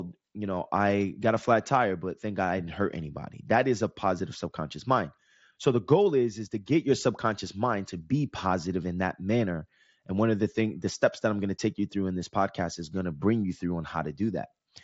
you know, I got a flat tire, but thank God I didn't hurt anybody. That is a positive subconscious mind. So the goal is is to get your subconscious mind to be positive in that manner. And one of the thing the steps that I'm going to take you through in this podcast is going to bring you through on how to do that.